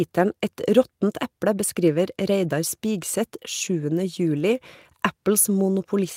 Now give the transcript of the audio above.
tittelen "Et råttent eple" beskriver Reidar Spigseth sjuende juli Apples monopolistiske